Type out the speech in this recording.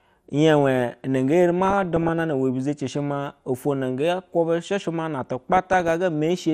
iye nenge erima dumana ive bizeci shema oto na ga ku be she she natu icpata gaga me ehsa